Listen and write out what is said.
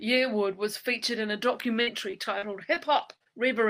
Yearwood was featured in a documentary titled "Hip Hop Reverend"